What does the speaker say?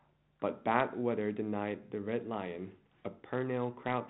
but bad weather denied the red lion a perennial crowd